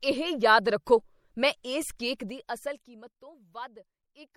ਇਹ ਯਾਦ ਰੱਖੋ! ਮੈਂ ਇਸ ਕੇਕ ਦੀ ਅਸਲ ਕੀਮਤ ਤੋਂ ਵੱਧ ਇੱਕ